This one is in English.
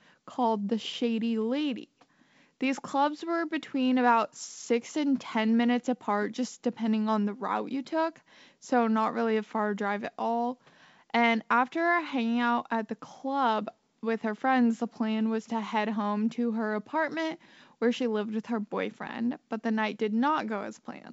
called the Shady Lady. These clubs were between about six and 10 minutes apart, just depending on the route you took. So, not really a far drive at all. And after hanging out at the club with her friends, the plan was to head home to her apartment where she lived with her boyfriend. But the night did not go as planned.